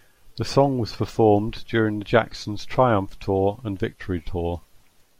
The song was performed during The Jacksons' Triumph Tour and Victory Tour.